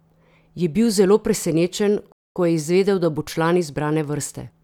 Je bil zelo presenečen, ko je izvedel, da bo član izbrane vrste?